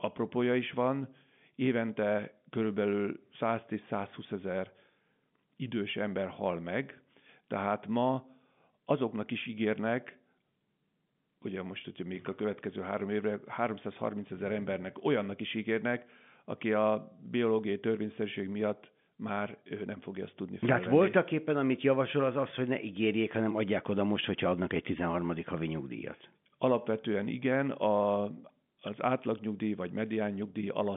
apropója is van, évente körülbelül 110-120 ezer idős ember hal meg, tehát ma azoknak is ígérnek, ugye most, hogyha még a következő három évre 330 ezer embernek olyannak is ígérnek, aki a biológiai törvényszerűség miatt már ő nem fogja azt tudni hát felvenni. Tehát voltak éppen, amit javasol, az az, hogy ne ígérjék, hanem adják oda most, hogyha adnak egy 13. havi nyugdíjat. Alapvetően igen, a az átlagnyugdíj vagy medián nyugdíj